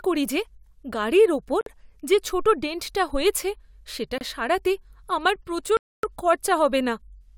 করি যে গাড়ির ওপর যে ছোট ডেন্টটা হয়েছে সেটা সারাতে আমার প্রচুর খরচা হবে না।